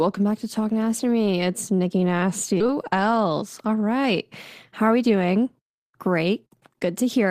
Welcome back to Talk Nasty to Me. It's Nikki Nasty. Who else? All right. How are we doing? Great. Good to hear